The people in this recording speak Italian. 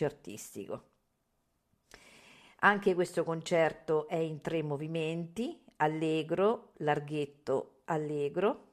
concertistico. Anche questo concerto è in tre movimenti, allegro, larghetto, allegro,